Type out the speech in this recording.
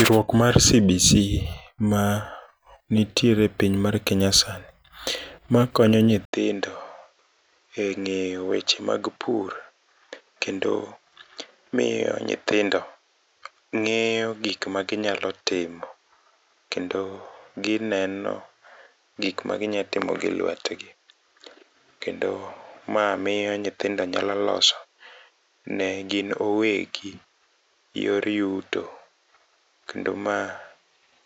mar CBC manitiere piny mar Kenya sani makonyo nyithindo e ng'eyo weche mag pur, kendo miyo nyithindo ng'eyo gikma ginyalo timo, kendo gineno gikma ginyatimo gi lwetgi, kendo mamiyo nyithindo nyalo loso negin owegi yor yuto, kendo ma